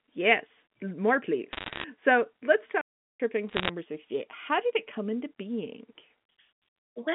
yes more please so let's talk tripping for number 68 how did it come into being well